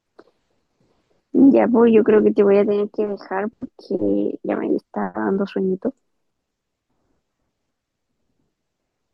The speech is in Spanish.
Ya, pues yo creo que te voy a tener que dejar porque ya me está dando sueñito.